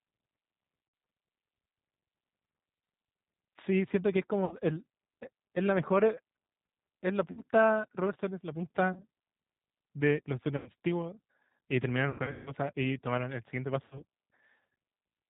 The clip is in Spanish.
Sí, siento que es como el, e- es la mejor, es la punta, Robert Soul es la punta de los Beatles antiguos y terminaron con esa cosa y tomaron el siguiente paso,